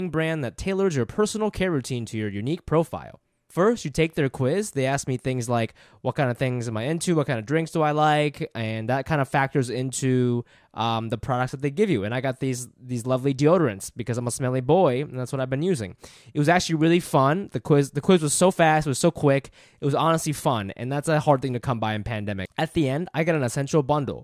brand that tailors your personal care routine to your unique profile. First, you take their quiz. They ask me things like, what kind of things am I into? What kind of drinks do I like? And that kind of factors into um, the products that they give you. And I got these these lovely deodorants because I'm a smelly boy, and that's what I've been using. It was actually really fun. The quiz the quiz was so fast, it was so quick. It was honestly fun, and that's a hard thing to come by in pandemic. At the end, I got an essential bundle